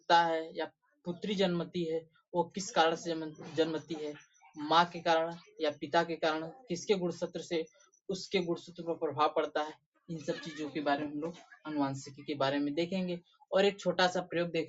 है या पुत्री जन्मती है वो किस कारण से जन्मती है माँ के कारण या पिता के कारण किसके गुणसूत्र से उसके गुणसूत्र पर प्रभाव पड़ता है इन सब चीज़ों के बारे में हम लोग अनुवांशिकी के बारे में देखेंगे और एक छोटा सा प्रयोग